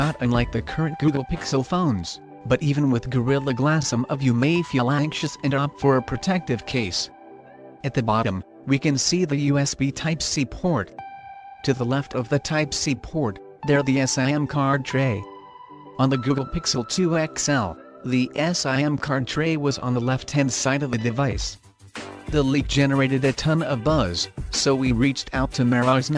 not unlike the current Google Pixel phones, but even with Gorilla Glass some of you may feel anxious and opt for a protective case. At the bottom, we can see the USB Type-C port. To the left of the Type-C port, there the SIM card tray. On the Google Pixel 2 XL, the SIM card tray was on the left-hand side of the device. The leak generated a ton of buzz, so we reached out to Mirage